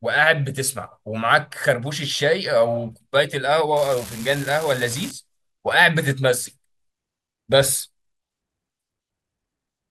وقاعد بتسمع ومعاك خربوش الشاي او كوبايه القهوه او فنجان القهوه اللذيذ وقاعد بتتمزج بس